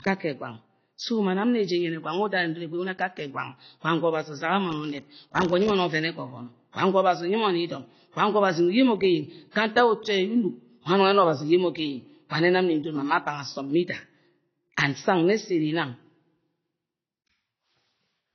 akakẹ gwang so ma nam ne jẹ namg nyẹnẹ gwamg wẹ uda nang ni-mi mbo̱ma akakẹ gwamg. gwamg, gwọ ọbazi uzaga mọni imeb gwamg gwọ nyi mọni çovẹn ẹgogọnọ gwamg gwo o̱bazi mu uye mọ ge eyeng ga ntak utu. yẹ umk wangẹ enomg ẹna ọbazi uye mọ ga eyeng ula ma nam ni-nindot ma-ma bang asǫm bida and nsang nẹ sẹ ere nang.